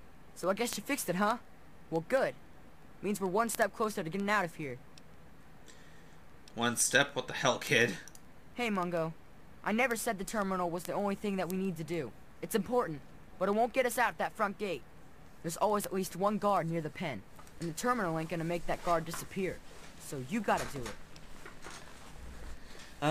So I guess you fixed it, huh? Well, good. Means we're one step closer to getting out of here. One step? What the hell, kid? Hey, Mungo. I never said the terminal was the only thing that we need to do. It's important, but it won't get us out that front gate. There's always at least one guard near the pen, and the terminal ain't gonna make that guard disappear. So you gotta do it.